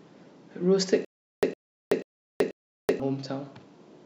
Roasted Hometown